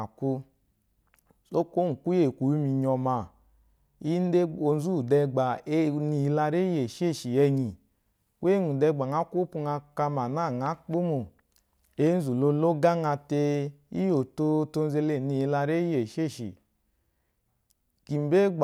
kwu. Sɔ́ kwuwó ŋgwù kwúyè kwù yi mu ìnyɔ̀mà, ń dé gbá onzu úwù dɛɛ gbà è yi m-mu ìyelaréyi íyèshêshì ɛnyì, kwúyè úŋgwù dɛɛ gbà ŋa kwú ópwu ŋa kamà na ŋá kpómò, eènzù la o ló ɔ́gá ŋa tee, íyì òtooto, onzu ele yi mu wo ari íyì èshêshî. Kìmbé gbá